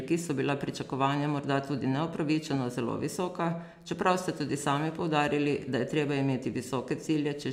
so bila pričakovanja morda tudi neupravičeno zelo visoka, čeprav ste tudi sami poudarili, da je treba imeti visoke cilje, če